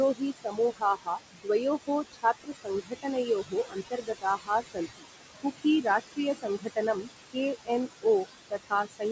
विद्रोहीसमूहाः द्वयोः छत्रसङ्घठनयोः अन्तर्गताः सन्ति कुकी राष्ट्रियसङ्गठनम् के एन् ओ, तथा